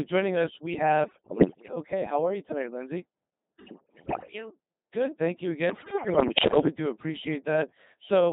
joining us, we have Lindsey. Okay, how are you tonight, Lindsey? I'm good. How are you? Good. Thank you again for coming on the show. We do appreciate that. So